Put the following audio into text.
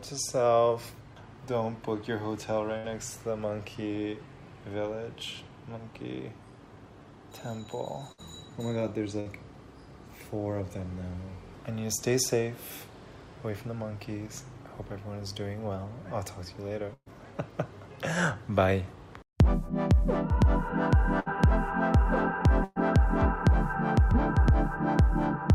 to self don't book your hotel right next to the monkey village. Monkey temple. Oh my god, there's like four of them now. I need to stay safe, away from the monkeys. I hope everyone is doing well. I'll talk to you later. Bye.